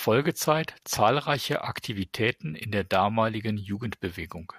Folgezeit zahlreiche Aktivitäten in der damaligen Jugendbewegung.